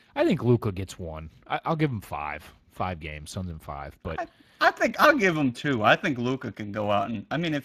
I think Luka gets one. I, I'll give him five five games. Suns in five, but I, I think I'll give him two. I think Luka can go out and I mean if